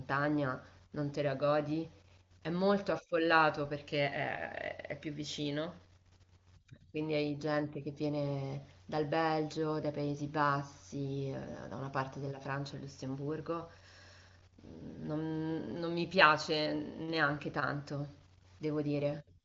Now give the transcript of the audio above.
montagna, non te la godi, è molto affollato perché è è più vicino. Quindi hai gente che viene dal Belgio, dai Paesi Bassi, eh, da una parte della Francia e Lussemburgo. Non, non mi piace neanche tanto, devo dire.